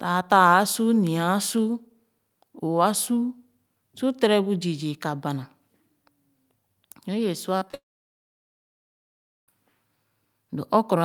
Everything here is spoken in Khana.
taataa asuu nia asuu o’oo asuu su tèrè bu zii zii ka bana sor iye sua tɛrɛ lo okoro